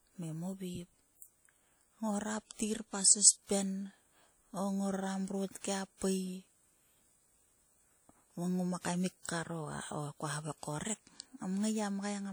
kmem o vep ngora mrot kia sospen mrot kia pui kaemik ngamngai gia mgai